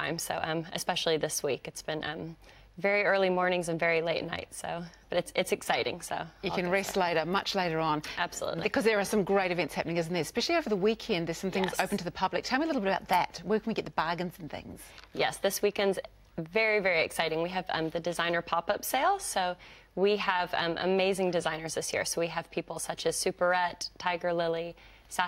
So um, especially this week, it's been um, very early mornings and very late nights. So, but it's it's exciting. So you I'll can rest later, much later on. Absolutely. Because there are some great events happening, isn't there? Especially over the weekend, there's some things yes. open to the public. Tell me a little bit about that. Where can we get the bargains and things? Yes, this weekend's very very exciting. We have um, the designer pop-up sale. So we have um, amazing designers this year. So we have people such as Superette, Tiger Lily, Sass